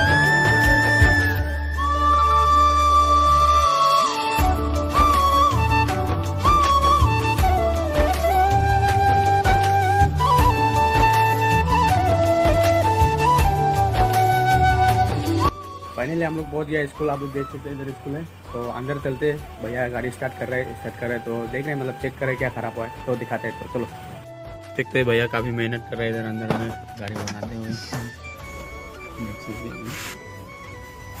finally हम लोग बहुत गया स्कूल आप लोग देख सकते हैं इधर स्कूल है तो अंदर चलते भैया गाड़ी स्टार्ट कर रहे हैं स्टार्ट कर रहे हैं तो देख रहे हैं मतलब चेक कर रहे हैं क्या ख़राब हुआ है तो दिखाते हैं तो चलो देखते हैं भैया काफ़ी मेहनत कर रहे हैं इधर अंदर में गाड़ी बनाते हुए